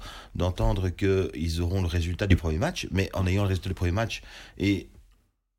d'entendre qu'ils auront le résultat du premier match, mais en ayant le résultat du premier match et